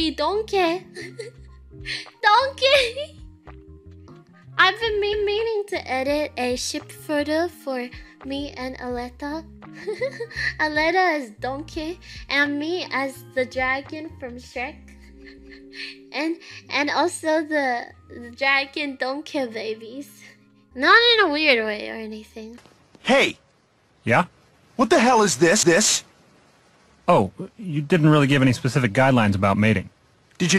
be Donkey. donkey! I've been meaning to edit a ship photo for me and Aletta. Aletta is Donkey and me as the dragon from Shrek. and and also the, the dragon Donkey babies. Not in a weird way or anything. Hey! Yeah? What the hell is this? Oh, you didn't really give any specific guidelines about mating. Did you